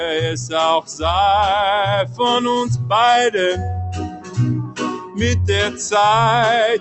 es auch sei von uns beiden, mit der Zeit